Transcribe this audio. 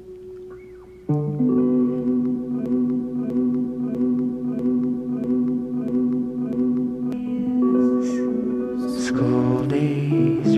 yesterdays, school days